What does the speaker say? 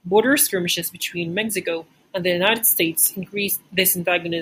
Border skirmishes between Mexico and the United States increased this antagonism.